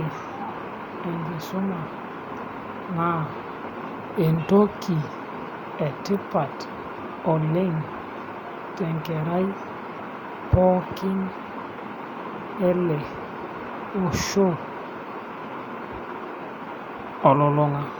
enkisuma naa entoki etipat oleng' tenkerai pookin ele osho olulung'a.